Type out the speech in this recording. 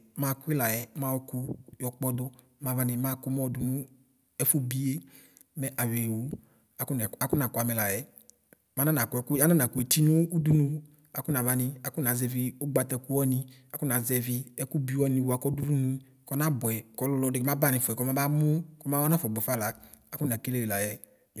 makuilaye maɔkuyɔkpodu, mawani, maku mɔdu nu ɛfubie me ayoewu; akonak akonakuamɛ laɛ. Manana kuɛ ku anana kueti nu udunu. Akɔnavani akɔnaʒevi ugbuatakuwani; akɔna ʒevi ɛkubiwanibua kɔdudunu kɔnakuɛ kɛle konaba yanafuɛ kɔmabanu kumɔnafɔ buǝfa la akonekelee laɣɛ